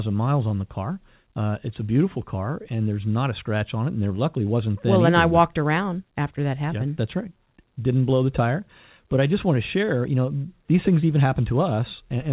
miles on the car. Uh, it's a beautiful car, and there's not a scratch on it, and there luckily wasn't that. Well, and I walked around after that happened. Yeah, that's right. Didn't blow the tire. But I just want to share, you know, these things even happen to us, and, and